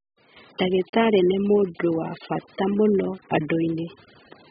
Ndagĩtarĩ nĩ mũndũ wa bata mũno andũ-inĩ,